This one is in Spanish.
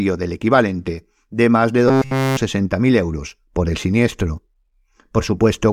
del equivalente de más de 260.000 euros por el siniestro. Por supuesto,